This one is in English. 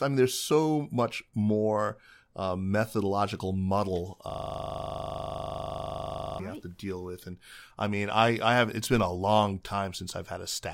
I mean, there's so much more uh, methodological muddle, uh, right. have to deal with. And I mean, I, I have, it's been a long time since I've had a stats